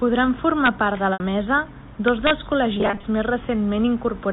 Podran formar part de Mesa dos dels col·legiats més recentment incorporats